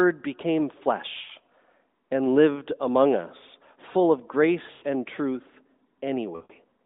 became flesh and lived among us, full of grace and truth anyway.